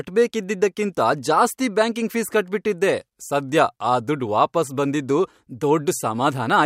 ಕಟ್ಬೇಕಿದ್ದಿದ್ದಕ್ಕಿಂತ ಜಾಸ್ತಿ banking fees ಕಟ್ಬಿಟಿದ್ದೆ, ಸದ್ಯ ಆ ದುಡ್ಡ್ ವಾಪಸ್ ಬಂದಿದ್ದು ದೊಡ್ಡ್ ಸಮಾಧಾನ